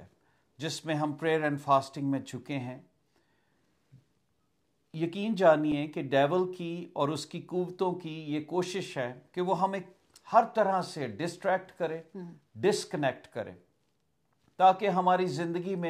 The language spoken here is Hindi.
जिसमें हम प्रेयर एंड फास्टिंग में चुके हैं यकीन जानिए कि डेवल की और उसकी कुवतों की ये कोशिश है कि वो हमें हर तरह से डिस्ट्रैक्ट करे डिसकनेक्ट हम्म। करे ताकि हमारी ज़िंदगी